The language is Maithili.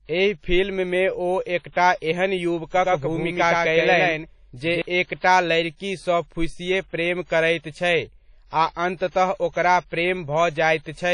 एहि फिल्ममे ओ एकटा एहन युवकक भूमिका कयलनि जे एकटा लड़िकीसँ फूसिए प्रेम करैत छै आ अन्ततः ओकरा प्रेम भऽ जाइत छै।